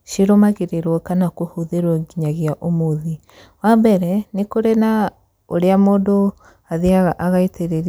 cirũmagĩrĩrwo kana kũhũthĩrwo nginyagia ũmũthĩ. Wa mbere nĩ kũrĩ na ũrĩa mũndũ athiaga agaitĩrĩrio